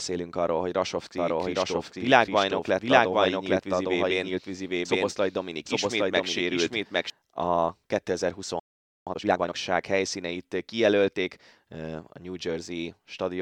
beszélünk arról, hogy Rasovski Kristóf világbajnok lett a Dohai nyílt vízi VB-n, Szoboszlai Dominik ismét megsérült, a 2026-os világbajnokság helyszíneit kijelölték, a New Jersey stadionban